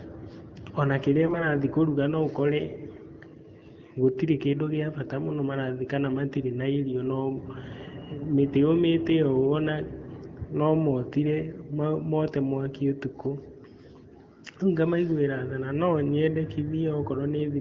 ona kĩrĩa marathiĩ kũruga no ũkore gũtirĩ kĩndũ gĩa bata marathiĩ kana matirĩ na irio. Mĩtĩ yũmĩte ũũ ona no motire, mote mwaki ũtukũ. Rĩu ngamaiguĩra tha na no nyende nginya akorwo nĩ